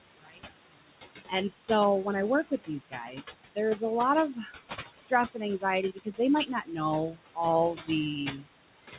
right? Mm-hmm. And so when I work with these guys, there's a lot of stress and anxiety because they might not know all the